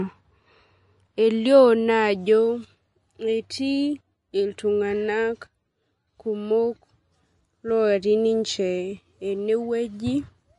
elio naa ajo etii ltunganak kumok ogiraiaingoru